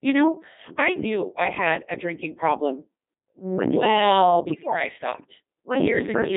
You know, I knew I had a drinking problem well before I stopped. years and